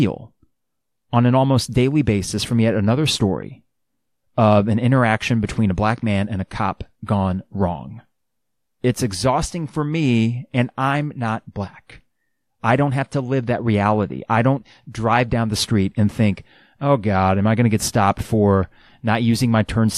feel on an almost daily basis from yet another story of an interaction between a black man and a cop gone wrong. It's exhausting for me, and I'm not black. I don't have to live that reality. I don't drive down the street and think, oh God, am I going to get stopped for not using my turn